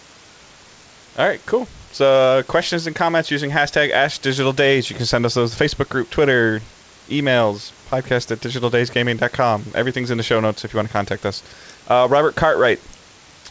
All right, cool. So uh, questions and comments using hashtag Ash Digital Days. You can send us those Facebook group, Twitter, emails, podcast at digitaldaysgaming.com. Everything's in the show notes if you want to contact us. Uh, Robert Cartwright